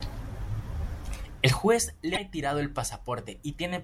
El juez le ha retirado el pasaporte y tiene